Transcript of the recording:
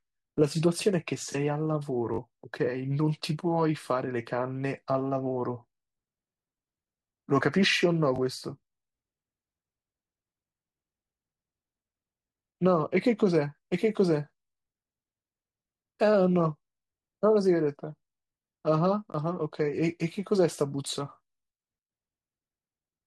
La situazione è che sei al lavoro, ok? Non ti puoi fare le canne al lavoro. Lo capisci o no questo? No, e che cos'è? E che cos'è? Ah, no, è una sigaretta. Ah, ah, ah, ok. E, e che cos'è sta puzza?